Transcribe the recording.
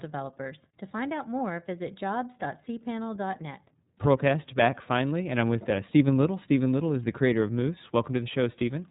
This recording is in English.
developers. To find out more, visit jobs.cpanel.net. Perlcast back finally, and I'm with uh, Stevan Little. Stevan Little is the creator of Moose. Welcome to the show, Stevan.